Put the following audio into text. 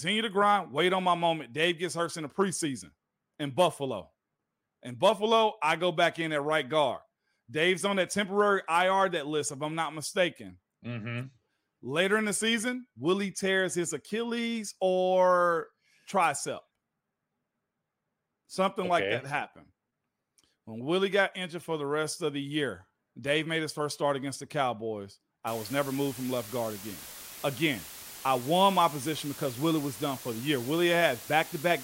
continue to grind, wait on my moment. Dave gets hurt in the preseason in Buffalo. In Buffalo, I go back in at right guard. Dave's on that temporary IR that list, if I'm not mistaken. Mm-hmm. Later in the season, Willie tears his Achilles or tricep. Something okay. like that happened. When Willie got injured for the rest of the year, Dave made his first start against the Cowboys. I was never moved from left guard again. Again, I won my position because Willie was done for the year. Willie had back to back